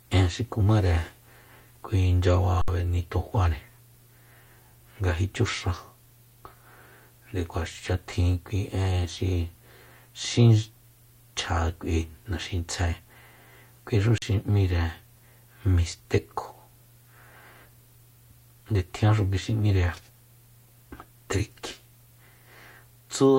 en xi kumare kui nchyaba benito juare nga jichú xa nde kuaxucha tjin kui en xi xín chja k'ui naxintsje kuixu xi m'íre misteko nde tjianxu kui xi m'íre triki